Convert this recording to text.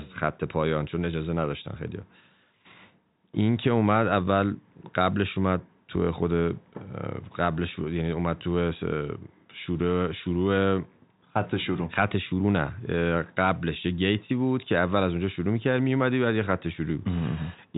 خط پایان چون اجازه نداشتن خیلی این که اومد اول قبلش اومد تو خود قبل شروع یعنی اومد تو شروع شروع خط شروع خط شروع نه قبلش یه گیتی بود که اول از اونجا شروع میکرد میومدی بعد یه خط شروع بود.